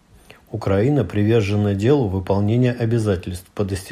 Украина привержена делу выполнения обязательств по достижению